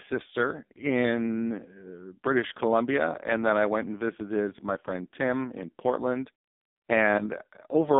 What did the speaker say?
sister in uh, British Columbia, and then I went and visited my friend Tim in Portland, and